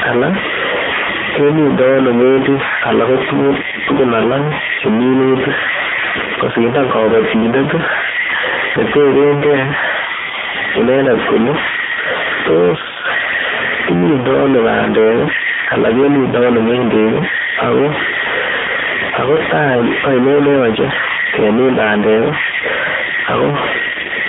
ana kimindo ano ng'endek ana ko tuguk tugun alak che minutik kosindan kobotindet netebenge inendet kole tos kimino ano bandek ana kimindo ano ng'endek ago time ainon neyoche kemin bandek, ago